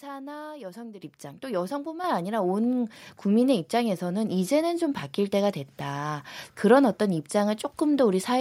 의사나 여성들 입장 또 여성뿐만 아니라 온 국민의 입장에서는 이제는 좀 바뀔 때가 됐다. 그런 어떤 입장을 조금 더 우리